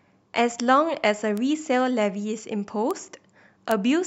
as long as a resale levy is imposed abuse